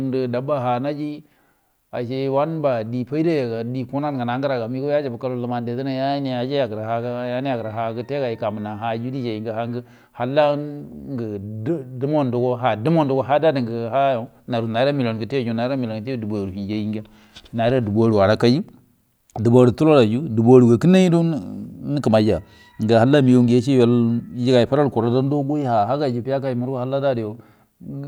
najidaba ha naji ashe wanubade faidayan nge tekunana ngenai ga migau yashe bokalu luman ngur dunna yajiyi yonigir haga yani gir gita ga te shai ga hahalgil dumundo ha dumun do naru nara milon geteir milingi dubuaru himji. naira dubu aru arakai dubu tulori dubu arugakunni ro nukumaiya gahala migau yasha yol ijigai faral kurakndo ha hagai-a fakaimurugo hala yogutara tega manail much ubu nou luman ngia so mutalau gir monaginu naira dai yagir mu luman gudaiso muchubu nau gir milou bor mogau gilarju wanogai agoru kur hago dan halajibanna akuldaiya jibanna